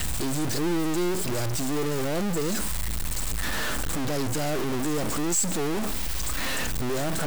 igita riu ringi riatigere yonthe, ndaita ngugi ya principal, miaka